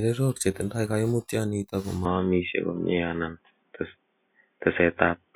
Chererok chetinye koimutioniton komoomisie komie anan tetsetab